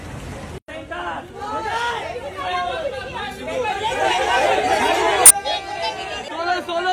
solo